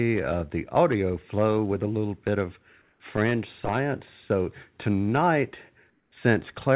of the audio flow with a little bit of fringe science. So tonight, since